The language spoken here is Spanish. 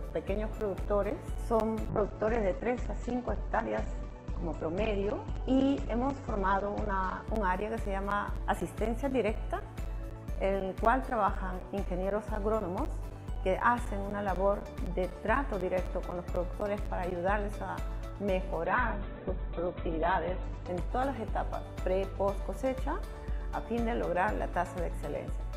pequeños productores. Son productores de 3 a 5 hectáreas como promedio y hemos formado una, un área que se llama asistencia directa, en el cual trabajan ingenieros agrónomos que hacen una labor de trato directo con los productores para ayudarles a mejorar sus productividades en todas las etapas, pre, post cosecha, a fin de lograr la tasa de excelencia,